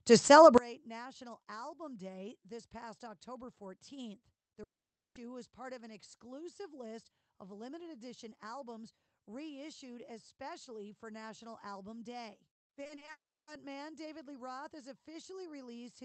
to celebrate National Album Day this past October 14th. The was part of an exclusive list of limited edition albums reissued especially for National Album Day. Van Halen frontman David Lee Roth has officially released his